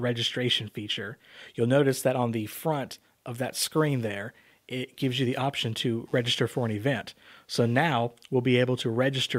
registration feature. You'll notice that on the front of that screen there, it gives you the option to register for an event. So now we'll be able to register